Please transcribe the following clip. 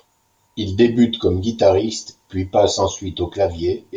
Il débute comme guitariste, puis passe ensuite aux claviers et